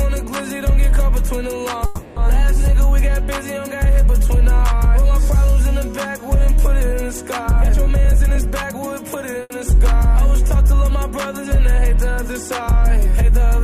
other side, hate the other